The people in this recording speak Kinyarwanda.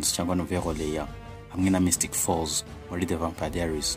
cyangwa nouvelle hamwe na mystic falls muri the vampire diaries